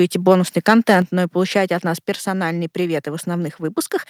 бонусный контент, но и получаете от нас персональные приветы в основных выпусках,